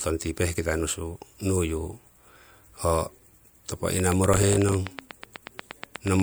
ti pehkita nusu nuyu ho inamorohenong, nommai